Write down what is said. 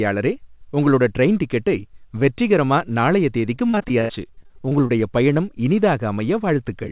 வாடிக்கையாளரே! உங்களோட ட்ரெயின் டிக்கெட்டை வெற்றிகரமா நாளைய தேதிக்கு மாத்தியாச்சு. உங்களுடைய பயணம் இனிதாக அமைய வாழ்த்துகள்!